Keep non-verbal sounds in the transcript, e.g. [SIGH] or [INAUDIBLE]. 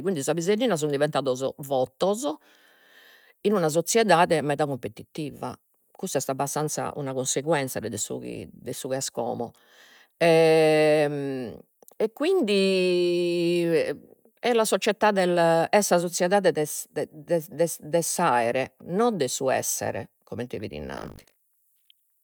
quindi sa piseddina sun diventados votos, in una [UNINTELLIGIBLE] edade meda cumpetitiva, custa est abbastanzia una conseguenza de su ch'est como [HESITATION] e quindi [HESITATION] è la società del, est sa soziedade de de [HESITATION] de s'aere non de su essere, comente fit innanti